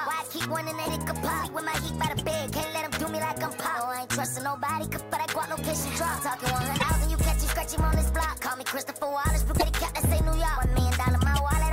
Why I keep one in the minute it like I'm pop. No, I ain't trusting nobody, but I got location drop. Talking 100,000, you catch scratch scratching on this block. Call me Christopher Wallace, Brook City Cap, that's say New York. One million dollar my wallet,